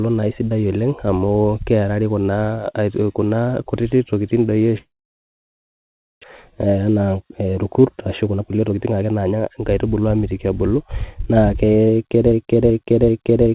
naa aisidai oleng, amu kerari kuna kutiti tokiting doi oshi enaa irkurs, ashu kuna kulie tokiting ake naanya inkaitubulu amitiki ebulu, naa keret olchani